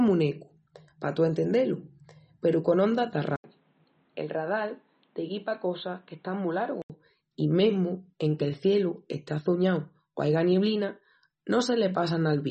un ecu, pa tú entendé-lu, peru con ondas d'arradiu. El radal te guipa cosas qu'están mu largu i mesmu enque'l cielu estea açuñau o aiga nieblina. No se le passa ná al